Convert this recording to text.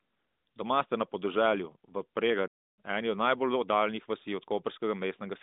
Doma ste na podeželju, v Pregari, eni od najbolj oddaljenih vasi od koprskega mestnega